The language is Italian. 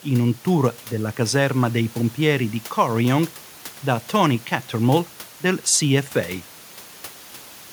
in un tour della caserma dei pompieri di Coriong da Tony Cattermole del CFA.